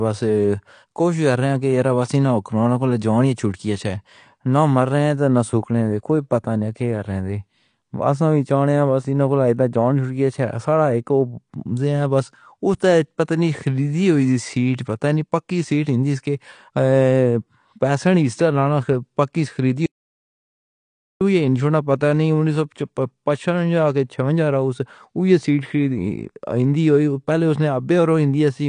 بَس کوشِش کَر رہے ہاں کہ جاں نہ چُھوٹ کے چھَہ نہ مَرے ہاں تَاں نہ سَوکھ لینگے۔ کوئی پَتہ نہیں کہ اَڑے واسطے بھی چاہِیے بَس اِنّھاں جاں چاہِیے سارا اک بَس اُس تَک پَتہ نہیں۔ خَرِیدی ہُوئی تھی۔ پَتہ نہیں پَکی سِیٹ ہِندُستانی پَیشَینٹ پَکّی خَرِیدی ہوئی ہِنڈوَاڑا پَتہ نہیں اُنّیس سَو پچپَن یا چھِیانویں راؤنڈ۔ اُسّے اُویرا سِیٹ خَرِیدی ہِندی ہوئی پہلے اُسّے اَبّے اَوَر ہِندی اُسّی